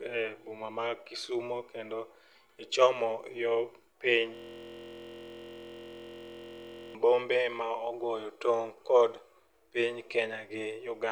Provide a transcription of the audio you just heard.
e boma mar Kisumo kendo ichomo yo piny bombe ma ogoyo tong' kod piny Kenya gi